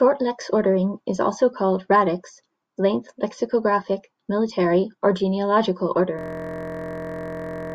Shortlex ordering is also called radix, length-lexicographic, military, or genealogical ordering.